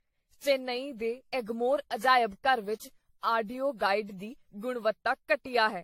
ਚੇਨੱਈ ਦੇ ਐਗਮੋਰ ਅਜਾਇਬ ਘਰ ਵਿੱਚ ਆਡੀਓ ਗਾਈਡ ਦੀ ਗੁਣਵੱਤਾ ਘਟੀਆ ਹੈ।